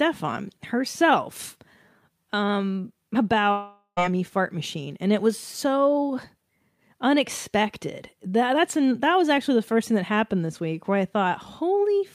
Estefan herself um, about Miami Fart Machine. And it was so unexpected. That that's an, that was actually the first thing that happened this week where I thought, "Holy